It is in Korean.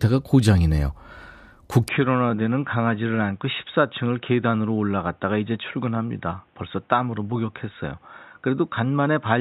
고장이네요. 9kg나 되는 강아지를 안고 14층을 계단으로 올라갔다가 이제 출근합니다. 벌써 땀으로 목욕했어요. 그래도 간만에